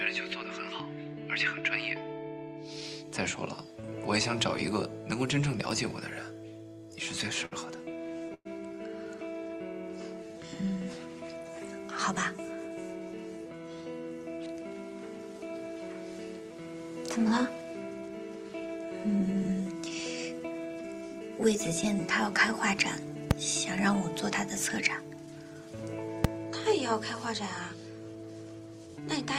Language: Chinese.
得就做的很好，而且很专业。再说了，我也想找一个能够真正了解我的人，你是最适合的。嗯，好吧。怎么了？魏子健他要开画展，想让我做他的策展。他也要开画展啊？那你答